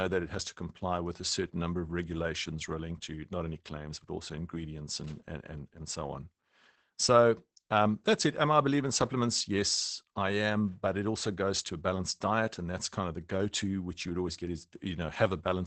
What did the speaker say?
that it has to comply with a certain number of regulations relating to not only claims, but also ingredients and, and, and, and so on. So um, that's it. Am I believe in supplements? Yes, I am. But it also goes to a balanced diet, and that's kind of the go-to, which you would always get is you know have a balanced